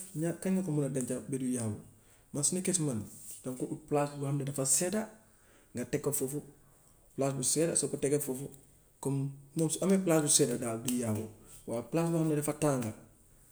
ña- kañ nga ko mun a denca ba du yàqu. Man su nekkee si man danga koy ub palaas boo xam ne dafa sedda nga teg ko foofu, palaas bu sedda soo ko tegee foofu comme ñoom su amee palaas bu sedda daal du yàqu, waaw palaas boo xam ne dafa tànga